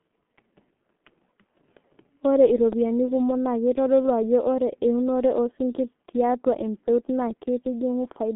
ore iropiyiani kumok naa keitodolu ajo ore eunore oo sinkir teiatua empeut naa keitijingu faida